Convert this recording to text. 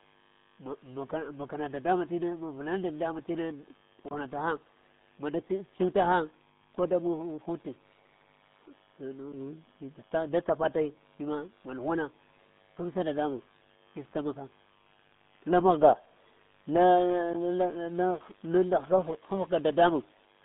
mb- mb -m- bakana dadambuŋ't ma vuluŋ dadambuŋ ina ghana təhəŋ ma da ts- tsunta həŋ koda vita da tapətayiŋ ma ɗughwana gamsa dadambuŋ iftamaka lamahga, la- la- haphəga dadambuŋ